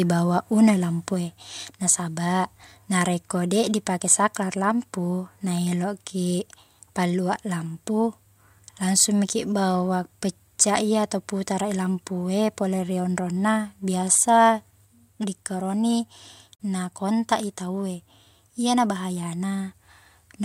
sibawa una lampu e. Nasabaq, narekko deq dipake sakelar lampu, na elokki palluaq lampu, langsung maki bawa pecca i ato putara i lampu e pole ri onrongna, biasa dikkoroni nakontak i tauwe. Iyena bahayana,